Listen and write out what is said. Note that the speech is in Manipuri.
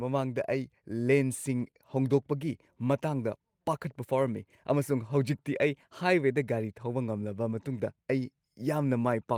ꯃꯃꯥꯡꯗ, ꯑꯩ ꯂꯦꯟꯁꯤꯡ ꯍꯣꯡꯗꯣꯛꯄꯒꯤ ꯃꯇꯥꯡꯗ ꯄꯥꯈꯠꯄ ꯐꯥꯎꯔꯝꯃꯤ, ꯑꯃꯁꯨꯡ ꯍꯧꯖꯤꯛꯇꯤ ꯑꯩ ꯍꯥꯏꯋꯦꯗ ꯒꯥꯔꯤ ꯊꯧꯕ ꯉꯝꯂꯕ ꯃꯇꯨꯡꯗ ꯑꯩ ꯌꯥꯝꯅ ꯃꯥꯏ